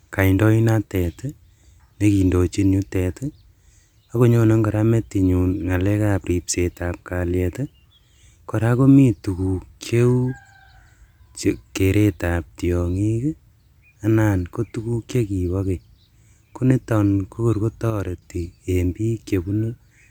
kandoinatet nekindochin yutet akonye kora metinyun ripsetab kaliet kora komii tukuk cheu keretab tiong'ik anan ko tukuk chekipo keny koniton kokorkotoreti en biik chebunu